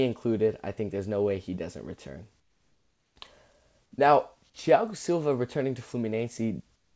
included, I think there's no way he doesn't return. Now, Thiago Silva returning to Fluminense